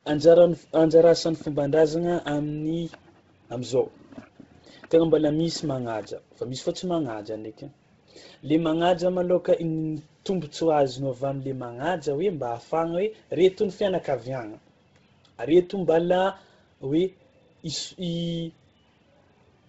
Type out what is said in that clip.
Anjaran'ny f- anjara asan'ny fomban-drazagna amin'ny am'zao: tegna mbôla misy magnaja fa misy fao tsy magnaja ndraiky; le magnaja malôhaka in- tombontsoa azonao avy am'le magnaja hoe mba ahafahagna hoe reto ny fianakaviagna, reto mbôla hoe is-